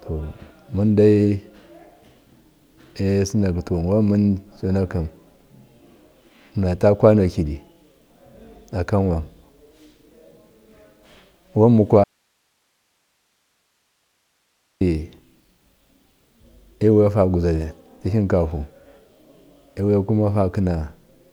To mundai esunakituwun wanmun conaki munatakwano kidi akanwan wanmukwa tindayake ewiyafagwuza shinkafu ewiya fakina